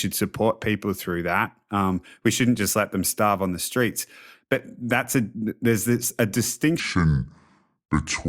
should support people through that. Um, we shouldn't just let them starve on the streets. But that's a there's this a distinction